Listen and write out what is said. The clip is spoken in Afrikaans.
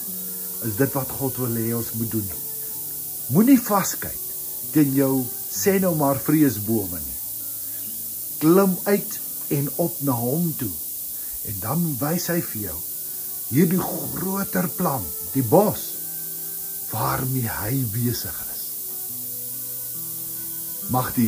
is dit wat God wil hê ons moet doen. Moenie vaskyk teen jou sê nou maar vreesbome nie. Klim uit en op na hom toe. En dan wys hy vir jou hierdie groter plan, die bos waarmee hy besig is. Mag die